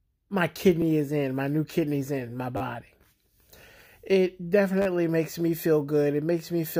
my kidney is in, my new kidney's in my body. It definitely makes me feel good. It makes me feel